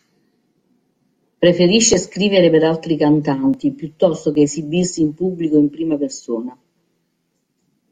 Preferisce scrivere per altri cantanti piuttosto che esibirsi in pubblico in prima persona.